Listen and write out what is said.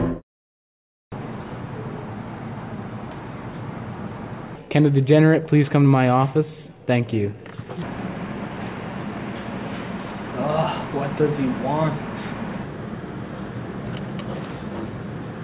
Can a degenerate please come to my office? Thank you. Ugh, ah, what does he want?